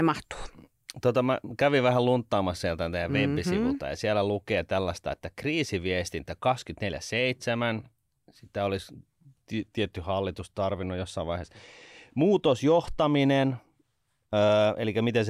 mahtuu. Tota, mä kävin vähän lunttaamassa sieltä teidän mm-hmm. web-sivulta ja siellä lukee tällaista, että kriisiviestintä 24-7, sitä olisi t- tietty hallitus tarvinnut jossain vaiheessa. Muutosjohtaminen, öö, eli miten se